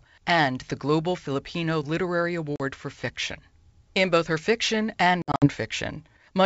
and the Global Filipino Literary Award for Fiction. In both her fiction and nonfiction, much